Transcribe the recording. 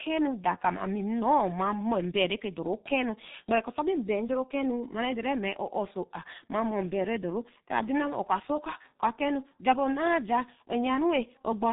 okenuu dorkaa mi non ma nbee reke dori kehuu gbere kɔ̃ sa bi nbee nja-ɛh okehuu mara deri mi a-a osoba’ mi nbee re dori ɛkra bina oka si oka oka kennu jah bor onaa ja ɛyaaweh